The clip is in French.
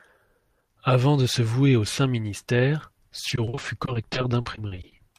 Avant de se vouer au saint ministère, Sureau fut correcteur d’imprimerie.